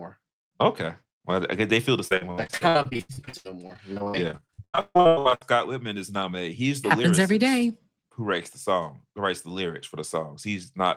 more. Okay. Well, they feel the same way. That so. cannot be 50% or more. No way. Yeah. I also want to know why Scott Wittman is nominated. He's the Happens every day. Who writes the song? Who writes the lyrics for the songs? He's not,